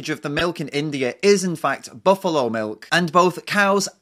of the milk in India is in fact buffalo milk, and both cows